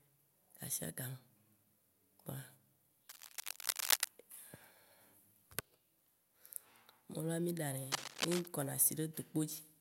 gasiagame kpoa, Mɔlua mì ɖanɛ, mí kɔna si ɖe dokpo dzi